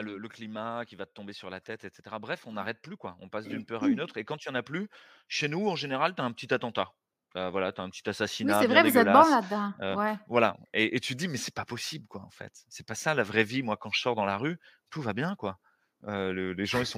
le, climat qui va te tomber sur la tête, etc. Bref, on n'arrête plus, quoi. On passe d'une peur à une autre. Et quand il n'y en a plus, chez nous, en général, tu as un petit attentat. voilà, tu as un petit assassinat. Oui, c'est vrai, vous êtes bon là-dedans. Euh, voilà. Et, tu te dis, mais c'est pas possible, quoi, en fait. C'est pas ça la vraie vie. Moi, quand je sors dans la rue, tout va bien, quoi. Euh, les gens, ils sont